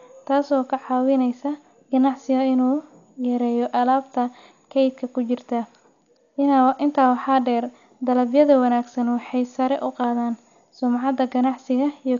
taasoo ka caawinaysa ganacsiga inuu yareeyo alaabta kaydka ku jirta. Intaa waxaa dheer, dalabyada wanaagsan waxay sare u qaadaan sumcadda ganacsiga iyo